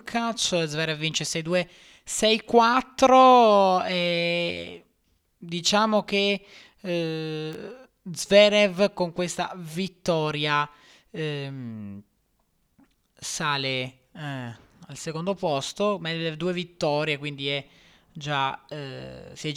Urkac, Zverev vince 6-2, 6-4 e diciamo che eh, Zverev con questa vittoria ehm, sale eh, al secondo posto, Medvedev due vittorie, quindi è già, eh, si è